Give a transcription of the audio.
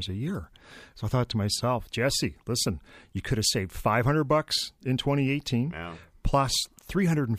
a year. So I thought to myself, Jesse, listen, you could have saved five hundred bucks in twenty eighteen, plus 350